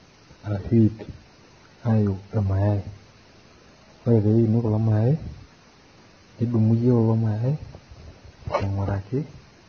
arashu ip ayu irmayai. Ore peini kulo mayai, nidumu yie kulo mayai aing'uraki